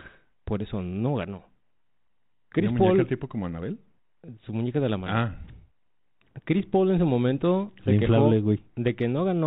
Por eso no ganó. Chris ¿Una muñeca tipo como Anabel? Su muñeca de la mano. Ah. Chris Paul en su momento se quejó de que no